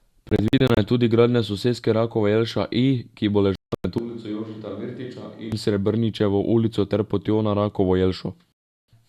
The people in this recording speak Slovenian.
Predvidena je tudi gradnja soseske Rakova jelša I, ki bo ležala med Ulico Jožeta Mirtiča in Srebrničevo ulico ter Potjo na Rakovo jelšo.